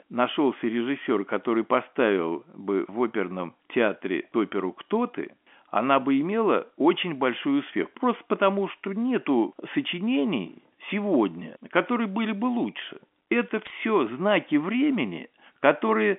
нашелся режиссер, который поставил бы в оперном театре оперу «Кто ты», она бы имела очень большой успех. Просто потому, что нету сочинений сегодня, которые были бы лучше. Это все знаки времени, которые